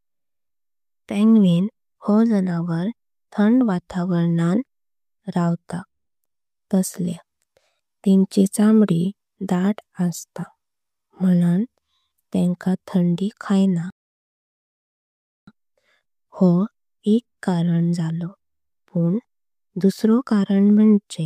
पेंग्विन हो जनावर थंड वातावरणान रतत तशेले। तेंची चाम्बडी दाट असता म्हणात तेक थडी खान्य ह। एक कारण जालय पुन दुसर कारण म्हण्जे